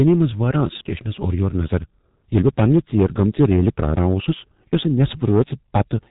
منز وٲران سٹیشنس اورٕ یور نظر ییٚلہ بہٕ پنٛنہ ژیٖرِ گٲمژِ ریلہِ پراران اوسٗس یوسہٕ نیصف رٲژ پتہٕ